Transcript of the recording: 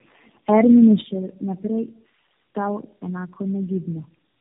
Ermin je še naprej stal enako negibno.